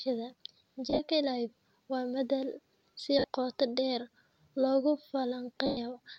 bulshada. JK LIVE waa madal si qoto dheer loogu falanqeeyo